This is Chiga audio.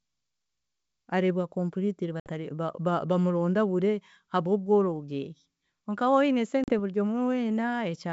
areebwa completely batari ba- ba- bamuronde abure habw'obworo bweye, konka woine esente buryomwe weena ekyaro